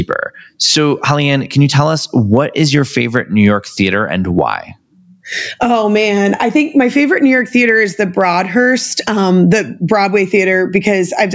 deeper. So, Holly Ann, can you tell us what is your favorite New York theater and why? Oh man, I think my favorite New York theater is the Broadhurst, um, the Broadway theater, because I've